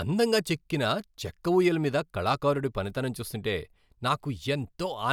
అందంగా చెక్కిన చెక్క ఊయల మీద కళాకారుడి పనితనం చూస్తుంటే నాకు ఎంతో